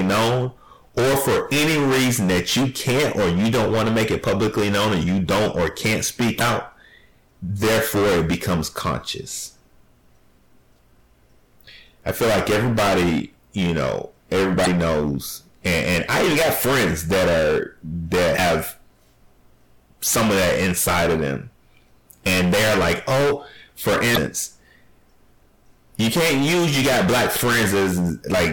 known or for any reason that you can't or you don't want to make it publicly known or you don't or can't speak out therefore it becomes conscious i feel like everybody you know everybody knows and, and i even got friends that are that have some of that inside of them and they're like oh for instance, you can't use you got black friends as like